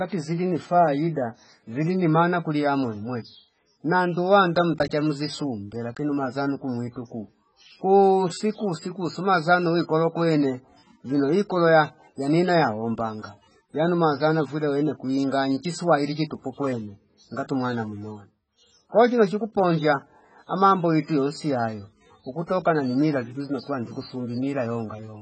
zili ni faida zili ni maana kuli ya mwewe na nduwanda mtakia muzi sumbela kinu mazana kumwituku ku- kuu siku usiku suma zanu wi kolo kwene vino i kola ya yanina yaombanga yanu mazana vwirwe wene kwi nganya chiswahili chitu pukwene ngatu mwana munone kwa hio chino chikuponjia amambo witi yonsi yayo ukutokana ni mila zitu zinotwanji kusumbi mila yonga yonga